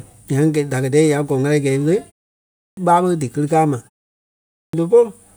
nyaŋ gɛi da kɛ̀ diyɛ ya gɔ́ŋ ɣale kɛ́ɛ le ɓá ɓé díkili káa ma. nyiti polu